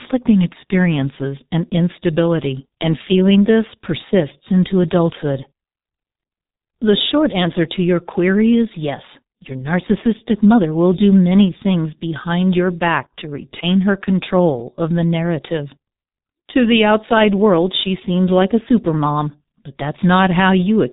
conflicting experiences and instability, and feeling this persists into adulthood. The short answer to your query is yes. Your narcissistic mother will do many things behind your back to retain her control of the narrative. To the outside world, she seems like a supermom, but that's not how you